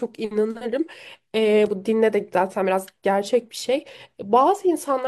çok inanırım. Ee, bu dinde de zaten biraz gerçek bir şey. Bazı insanlar